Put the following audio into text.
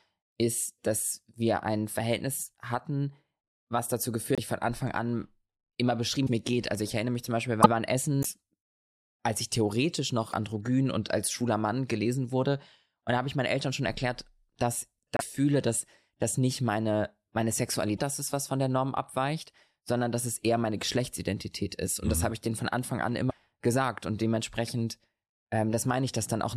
ist, dass wir ein Verhältnis hatten, was dazu geführt ich von Anfang an immer beschrieben mir geht. Also ich erinnere mich zum Beispiel, wir waren Essen, als, als ich theoretisch noch androgyn und als schwuler Mann gelesen wurde. Und da habe ich meinen Eltern schon erklärt, dass fühle, dass dass nicht meine, meine Sexualität, das ist, was von der Norm abweicht, sondern dass es eher meine Geschlechtsidentität ist. Und mhm. das habe ich denen von Anfang an immer gesagt und dementsprechend, ähm, das meine ich, dass dann auch